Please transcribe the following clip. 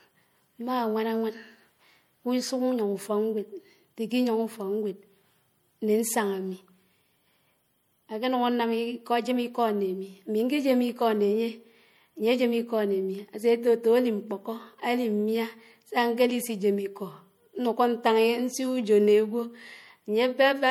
mmá áñwán k’úsuùñ ùyóñó ùfókñgwéd ñtíkí yóñó ùfókñgwéd ñné ñsáñ ámí ákénùñ ákénùñ ánám ájém íkó ñne ámi, ámi ñkí Jémé íkó ñné ányé, ányé jém íkó ñné ámí ásé, tò tò áli mkpókó, áli mía sá áñkélisi jémíkó, ñnùkó ñnùkó ñtáñ ñsíò ùjò ñné ágwò